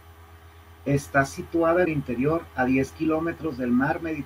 Está situada interior, a diez kilómetros del mar